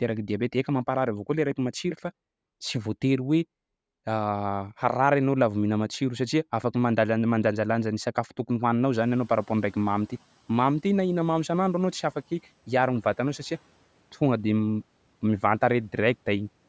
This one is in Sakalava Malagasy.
hiteraky diabety, e fa mampaharary avao koa le raiky matsiro fa tsy voatery hoe harary anao laha vao mihina matsiro satsia afaky mandalan- mandanjalanja ny sakafo tokony ho hohaninao zany anao par rapport ny raiky mamy ty, mamy ty na hina mamy isan'andro anao tsy afaky hiaro ny vatanao satsia tonga de mivanta arety direct iny.